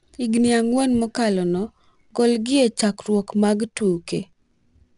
Higni ang'wen mokalo no golgi e chakruok mag tuke.